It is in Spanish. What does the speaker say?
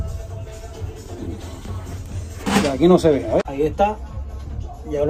Aquí no se ve. Ahí está. Ya